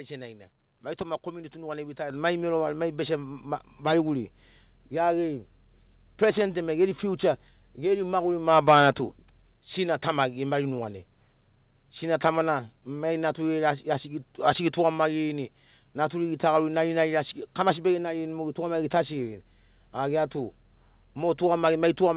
senagina mai toma komiuniti nuganai ogitaiani mai mero variguri mai bese variguri gia geri present gema geri finche geri maguri mabarana tu sina tama gimari nuganai sina tama na mai nature mai geri asi getugamagirini nature gitagau narinari kamasi bege naririni mogeri tugamagiri tu asi geveini a gia tum o tugamagi mai tugamagi